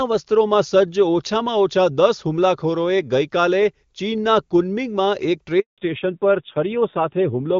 વસ્ત્રોમાં સજ્જ ઓછામાં ઓછા દસ હુમલાખોરોએ ગઈકાલે ચીનના કુનમિંગમાં એક ટ્રેન સ્ટેશન પર છરીઓ સાથે હુમલો